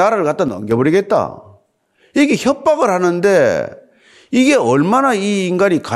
나라를 갖다 넘겨버리겠다. 이게 협박을 하는데 이게 얼마나 이 인간이